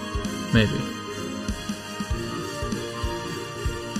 Maybe.